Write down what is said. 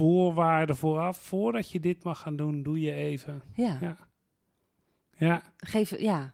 voorwaarde vooraf. Voordat je dit mag gaan doen, doe je even. Ja. ja. Geef, ja.